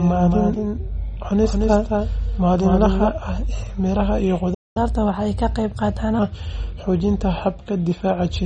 maalinlaha ah ee miraha iyo khudaarta waxay ka qeyb qaadataa xoojinta habka difaaca